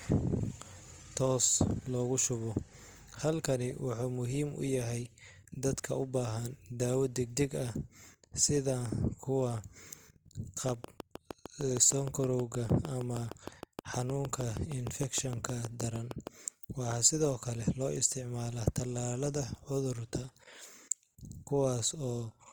toos loogu shubo. Habkani wuxuu muhiim u yahay dadka u baahan daawo degdeg ah sida kuwa qaba sokorowga ama xanuunnada infekshanka daran. Waxaa sidoo kale loo isticmaalaa tallaalada carruurta kuwaas oo